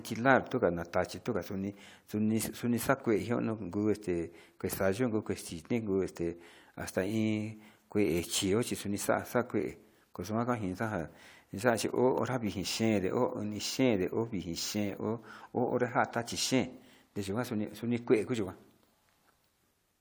ventilar tuka naka ti chuka nuni xuni xuni xakue yuu este kuexta yuku kii kuxu este axa'a iin kue chio chi kini xa'a axakue kuexa'a kixa'a ndexa chi hora kii xixhe nde ho ini xhen o ixhi xhen ho hora ta kiti xhen ndexuani kuni ue xuyunga.